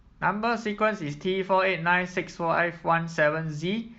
number sequence is T four eight nine six five seventeen Z